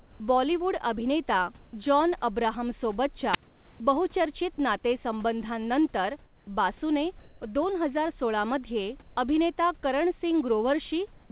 बॉलीवूड अभिनेता जॉन अब्राहमसोबतच्या बहुचर्चित नातेसंबंधांनंतर बासूने दोन हजार सोळामध्ये अभिनेता करण सिंग ग्रोव्हरशी